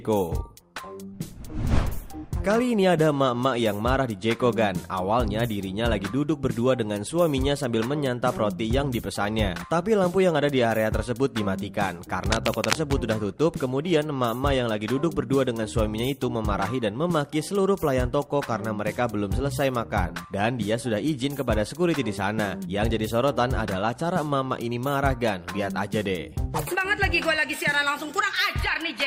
Jeko. Kali ini ada emak-emak yang marah di Jekogan. Awalnya dirinya lagi duduk berdua dengan suaminya sambil menyantap roti yang dipesannya. Tapi lampu yang ada di area tersebut dimatikan karena toko tersebut sudah tutup. Kemudian emak-emak yang lagi duduk berdua dengan suaminya itu memarahi dan memaki seluruh pelayan toko karena mereka belum selesai makan. Dan dia sudah izin kepada security di sana. Yang jadi sorotan adalah cara emak-emak ini marah gan. Lihat aja deh. Semangat lagi gue lagi siaran langsung kurang ajar nih